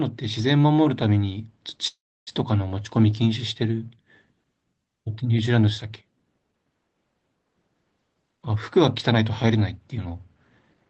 ドって自然守るために土とかの持ち込み禁止してるってニュージーランドでしたっけあ、服が汚いと入れないっていうのを。